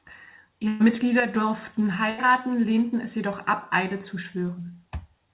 Ihre Mitglieder durften heiraten, lehnten es jedoch ab, Eide zu schwören.